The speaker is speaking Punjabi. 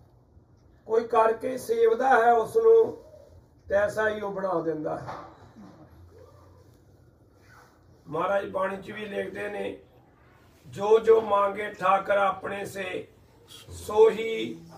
ਕੋਈ ਕਰਕੇ ਸੇਵਦਾ ਹੈ ਉਸ ਨੂੰ ਤੈਸਾ ਹੀ ਉਹ ਬਣਾ ਦਿੰਦਾ ਹੈ ਮਹਾਰਾਜ ਬਾਣੀ ਚ ਵੀ ਲਿਖਦੇ ਨੇ ਜੋ ਜੋ ਮੰਗੇ ਠਾਕਰ ਆਪਣੇ ਸੇ ਸੋਹੀ